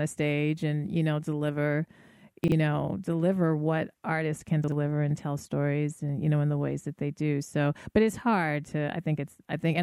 a stage and you know deliver you know deliver what artists can deliver and tell stories and you know in the ways that they do so but it's hard to i think it's i think and